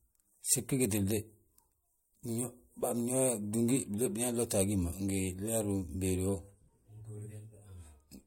Gsib gi gitili de, nyo biñaŋ nlotta a gi ma ngi leeri béedi wo.